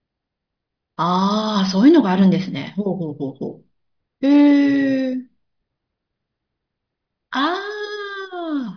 ああ、そういうのがあるんですね。ほうほうほうほう。へえ。ああ。